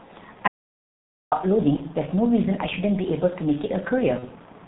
I uploading there's no reason I shouldn't be able to make it a career